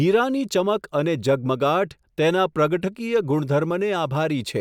હિરાની ચમક અને ઝગમગાટ તેના પ્રગટકીય ગુણધર્મ ને આભારી છે.